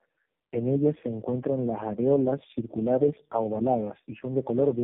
En ellas se encuentran las areolas circulares a ovaladas y son de color